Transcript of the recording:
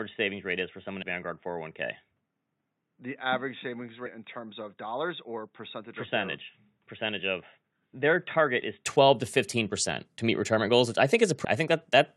savings rate is for someone Vanguard 401k? The average savings rate in terms of dollars or percentage? Percentage. Of percentage of their target is 12 to 15% to meet retirement goals, which I think is a pretty I think that that